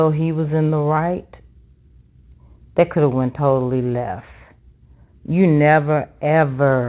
he was in the right, that could have went totally left you never ever